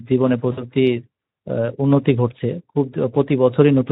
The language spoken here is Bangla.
জীবনে প্রযুক্তির আহ, উন্নতি ঘটছে খুব প্রতি বছরই নতুন